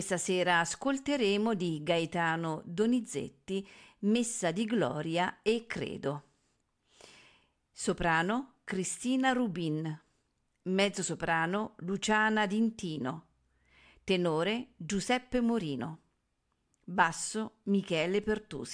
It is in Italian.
Questa sera ascolteremo di Gaetano Donizetti Messa di Gloria e Credo. Soprano Cristina Rubin. Mezzo soprano Luciana Dintino. Tenore Giuseppe Morino. Basso Michele Pertusi.